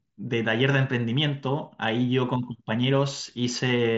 de taller de emprendimiento. Ahí yo con compañeros hice